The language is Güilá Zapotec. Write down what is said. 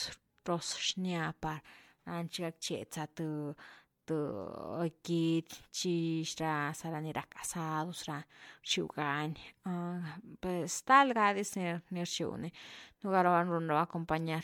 roz xnya par chi gackche za th-th guidy chi xila za ra ni rack asados ra rxiu gani per stal ga dis ni rxiu ni, nú ga rava run rava acompañar